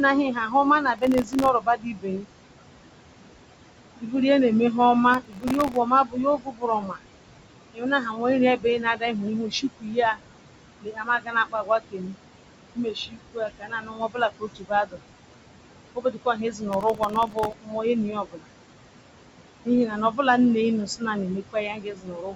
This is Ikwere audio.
na bianu nu ezi nu oro badu ibeyin ibula yinrin yen kena kpa akwuoma ihun na weri iyin kena kpa akwu ewhuri whu sukkwa canna nu la a ma na ga na kpa agwa kem nu nwon bula ke otu badu obedikwa nburu isi nu ruwhu obo nu yennu yobala ihin nga izen nu rowhor obola nne nu sonal na me kua nge izunu ruwhor